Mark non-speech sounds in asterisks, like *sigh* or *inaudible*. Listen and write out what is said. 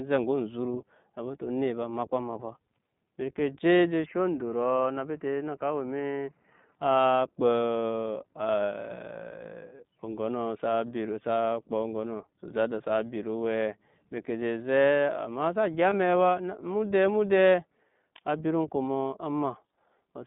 zɛ eŋgo onzuru na bete onet ba makpa ba embi ke je sho odoro na bete na ka we eme á kpa *hesitation* *unintelligible* sujada saa bit owɛɛ mbi ke je zɛ amma xsa gya amɛk ba omodei modei á bit okomɔ á maa tɔ